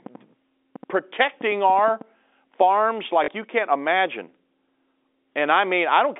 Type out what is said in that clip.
protecting our farms like you can't imagine. And I mean, I don't